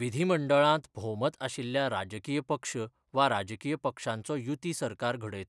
विधीमंडळांत भोवमत आशिल्ल्या राजकीय पक्ष वा राजकीय पक्षांचो युती सरकार घडयता.